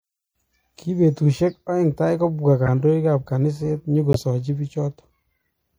Kibetusuiek 2 tai kobwa kandoik ab kaniset nyigosachi pichotok.